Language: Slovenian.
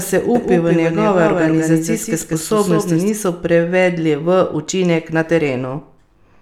se upi v njegove organizacijske sposobnosti niso prevedli v učinek na terenu.